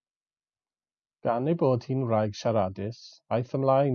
Gan ei bod hi'n wraig siaradus, aeth ymlaen